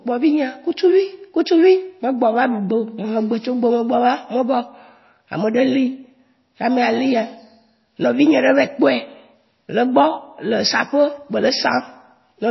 gbɔvinyĩa kutuvi, kutuvi me gbɔ va ɖu gbeo. Me hĩ gbe tsó gbeme gbɔva, me vao; amaɖe lí ke Amea lia, nɔviyĩ ɖe va yi kpɔe le egbɔ, le sape be le sa.